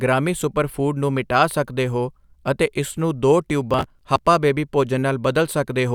ਗ੍ਰਾਮੀ super food ਨੂੰ ਮਿਟਾ ਸਕਦੇ ਹੋ ਅਤੇ ਇਸਨੂੰ ਦੋ ਟਿਊਬਾਂ ਹੱਪਾ ਬੇਬੀ ਭੋਜਨ ਨਾਲ ਬਦਲ ਸਕਦੇ